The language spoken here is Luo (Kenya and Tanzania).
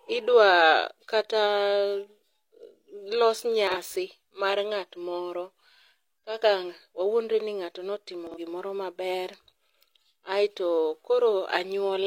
idwa kata los nyasi mar ng'at moro. Kaka wawuondre ni ng'ato notimo gimoro maber. Aeto koro anyuola